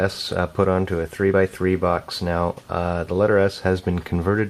S uh, put onto a 3x3 box. Now, uh, the letter S has been converted